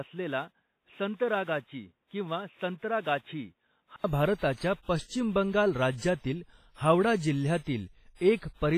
असलेला संतरागाची किंवा संतरागाछी, हा भारताच्या पश्चिम बंगाल राज्यातील हावडा जिल्ह्यातील एक